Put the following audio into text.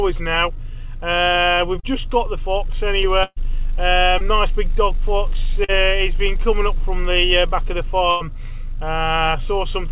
hours now uh, we've just got the fox anyway um, nice big dog fox uh, he's been coming up from the uh, back of the farm uh, saw something